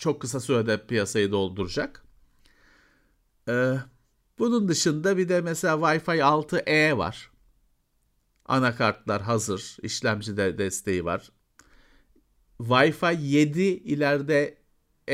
çok kısa sürede piyasayı dolduracak. Ee, bunun dışında bir de mesela Wi-Fi 6E var. Anakartlar hazır, işlemci de desteği var. Wi-Fi 7 ileride